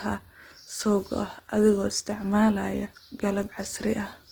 soo go'a adiga oo isticmaalaya qalab casri ah.